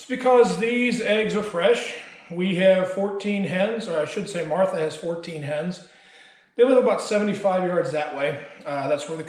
It's because these eggs are fresh. We have 14 hens, or I should say Martha has 14 hens. They live about 75 yards that way. Uh, that's where the